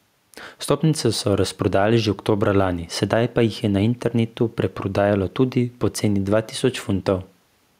Vstopnice so razprodali že oktobra lani, sedaj pa jih na internetu preprodajajo tudi po ceni dva tisoč funtov.